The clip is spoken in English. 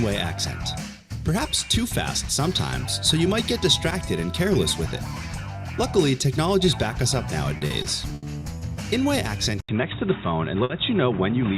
Innway Accent perhaps too fast sometimes, so you might get distracted and careless with it. Luckily, technologies back us up nowadays. Innway Accent connects to the phone and lets you know when you leave your wallet